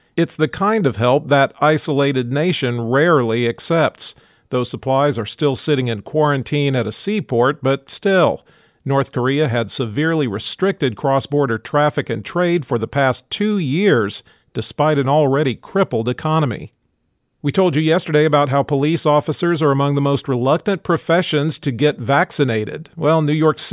It's the kind of help that isolated nation rarely accepts. Those supplies are still sitting in quarantine at a seaport, but still. North Korea had severely restricted cross border traffic and trade for the past two years, despite an already crippled economy. We told you yesterday about how police officers are among the most reluctant professions to get vaccinated. Well, New York